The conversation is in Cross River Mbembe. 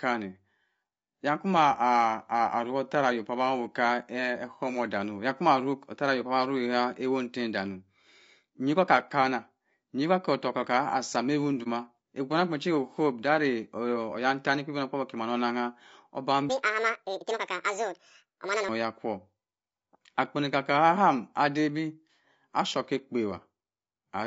akẹn-ẹ da akoma arok ttara ohonn cha dok arok k'ohohm danni, yan kama arok thare anonn chadok arok m'ewontam dani ayi cha aka kannan, ayi wo aki odik okakka asi ma a-wo doma, mada awa kokowi ara iba sa ibinokpaabyi okamo onnang, oban bi ahama ettem okka-ka atzut omanna annon kẹ hẹ kwu, akpen okka-ka ga ham ada di asowa ka-akpawa